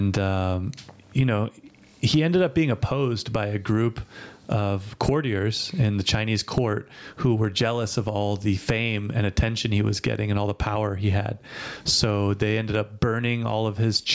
um, you know he ended up being opposed by a group of courtiers in the Chinese court who were jealous of all the fame and attention he was getting and all the power he had. So they ended up burning all of his